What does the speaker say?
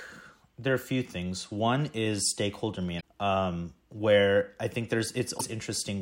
there are a few things. One is stakeholder um, where I think there's it's always interesting